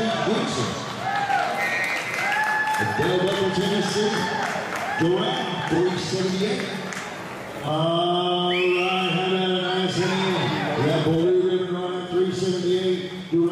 Wilson. Philadelphia, Tennessee, Doral, 378. All ah, right, how about a nice hand? Yeah, believe it or not, 378,